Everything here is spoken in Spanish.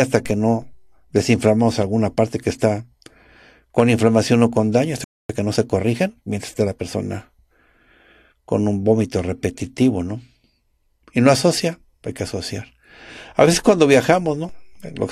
hasta que no desinflamamos alguna parte que está con inflamación o con daño hasta que no se corrigen, mientras está la persona con un vómito repetitivo, ¿no? Y no asocia, hay que asociar. A veces cuando viajamos, ¿no? Lo que